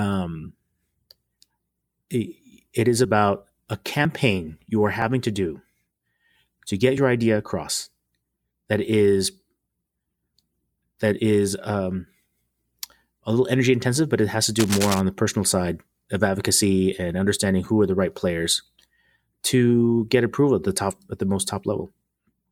um it, it is about a campaign you are having to do to get your idea across that is that is um, a little energy intensive but it has to do more on the personal side of advocacy and understanding who are the right players to get approval at the top at the most top level